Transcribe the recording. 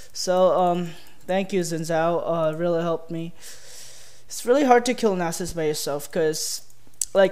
So um, thank you, Xin Zhao. Uh, really helped me. It's really hard to kill Nasus by yourself, cause like